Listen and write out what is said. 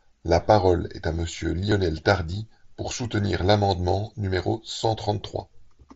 La parole est à Monsieur Lionel Tardy, pour soutenir l’amendement numéro cent trente-trois.